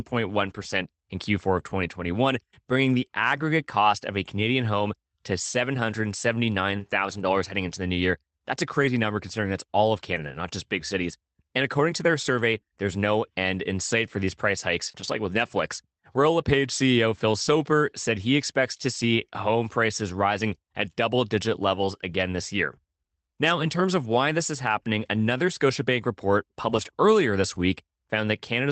17.1% in Q4 of 2021, bringing the aggregate cost of a Canadian home to $779,000 heading into the new year. That's a crazy number considering that's all of Canada, not just big cities. And according to their survey, there's no end in sight for these price hikes, just like with Netflix. Royal LePage CEO Phil Soper said he expects to see home prices rising at double digit levels again this year. Now, in terms of why this is happening, another Scotiabank report published earlier this week found that Canada's